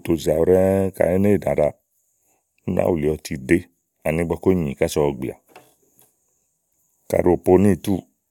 awu ɖɛ̀ɛ̀ kaɖi éné yì ɖaɖa únàá wulì ɔti ɖèé ani ígbɔké úni nyì kása ɔwɔ gbìà. kàɖi ò po níìtúù,